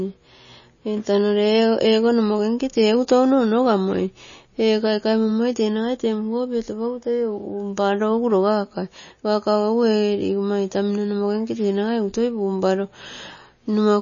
entano lego, ego nomogenke tee egu touno onogamoi, ee kaikai monmoi nagai tee mugou piotopogimoi toi punparo rogakai rogakagu egu ege logaitamino no mogenke tee nagai egu toi punaro,